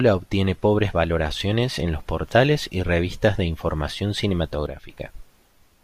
obtiene pobres valoraciones en los portales y revistas de información cinematográfica.